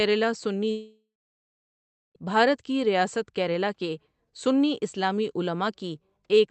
کیرلا سُنّی بھارت کی ریاست کیرلا کے سنی اسلامی علما کی ایک